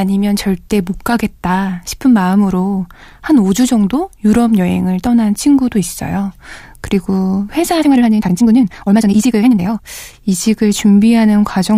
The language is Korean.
아니면 절대 못 가겠다 싶은 마음으로 한 5주 정도 유럽 여행을 떠난 친구도 있어요. 그리고 회사 생활을 하는 다른 친구는 얼마 전에 이직을 했는데요. 이직을 준비하는 과정도